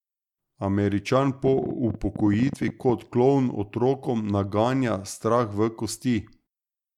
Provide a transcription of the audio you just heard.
Američan po upokojitvi kot klovn otrokom naganja strah v kosti.